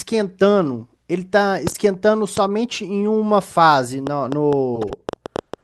esquentando. Ele tá esquentando somente em uma fase, no, no-